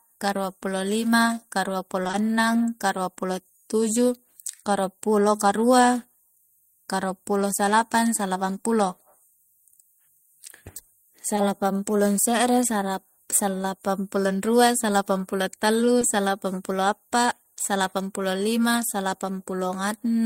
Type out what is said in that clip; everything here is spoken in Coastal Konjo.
karuang pulo lima karuang pulo annang, karuang pulo tuju karuang pulo karua, karuang pulo salapang salapang pulo salapang pulo se're, sara-salapang pulo rua salapang pulo tallu, salapang pulo appa, salapang pulo lima, salapang pulo annang,